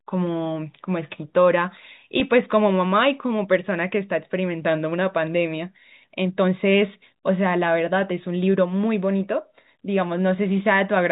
como, como escritora y pues como mamá y como persona que está experimentando una pandemia. Entonces, o sea, la verdad es un libro muy bonito. Digamos, no sé si sea de tu